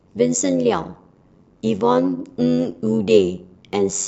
Vincent Leow Yvonne Ng Uhde and